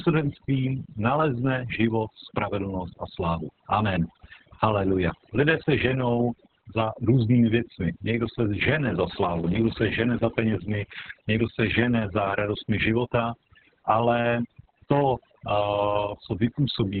milosrdenstvím nalezne život, spravedlnost a slávu. Amen. Haleluja. Lidé se ženou za různými věcmi. Někdo se žene za slávou, někdo se žene za penězmi, někdo se žene za radostmi života, ale to, eh, co vypůsobí,